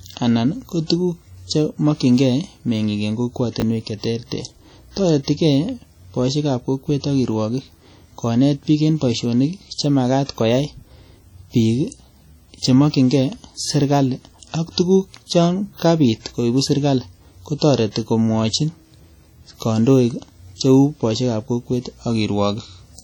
anan ko tuguuk chemokyingei meng'iik en kokwotinwek cheteter. Toretii gei boishekab kokwet ak kirwogiik konetbiik en booshonik chemagat koyai biik. Chemokyingei serkali ak tuguuk Chon kabiit kooibu serkalii kotoretii komwochin kondoik cheu boishiekab kokwet ak kirwogiik